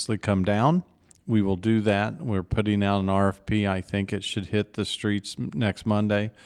come down. We will do that. We're putting out an RFP. I think it should hit the streets next Monday